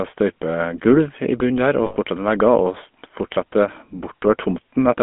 støype gulv i bunn der og fortsette med vegger og s fortsette bortover tomten etter